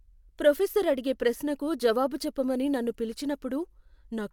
professor అడిగే ప్రశ్నకు జవాబు చెప్పమని నన్ను పిలిచినప్పుడు నా